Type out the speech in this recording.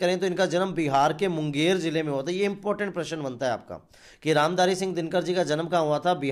करें तो इनका जन्म बिहार के मुंगेर जिले में हुआ था ये इंपॉर्टेंट प्रश्न बनता है आपका कि रामधारी सिंह दिनकर जी का जन्म कहाँ हुआ था